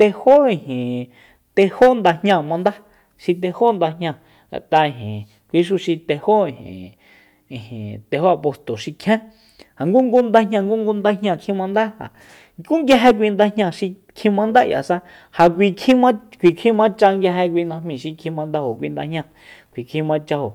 tejó ijin tejó ndajñáa mandá xi tejó ndajñáa ijin kuixu xi tejó ijin tejó apóstol xi kjien ja ngungu ndajñáa ngungu ndajñáa kjinmandá ku nguije ndjña xi kjimanda k'ia sa ja k'ui kjima k'ui kjimacha nguije kui njmíi xi kjimandajo kui ndanjñáa k'ui kjimachajo